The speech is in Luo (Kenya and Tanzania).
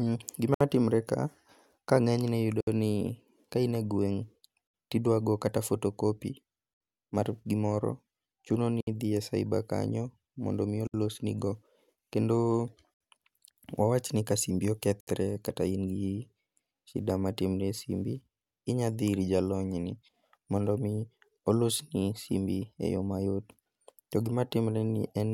Gima timore ka, kae ng'eny ne iyudo ka in e gweng' to idwaro goyo kata photocopy mar gimoro, chuno ni idhi e cybre kanyo mondo mi olosnigo. Kendo wawach ni ka simbi okethre kata in gi shida matimre e simbi, inyalo dhi ir jalony ni mondo mi olosni simbi eyo mayot. To gima timre ni en